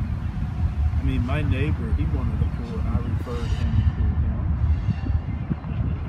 my neighbor, he wanted a pool, and I referred him to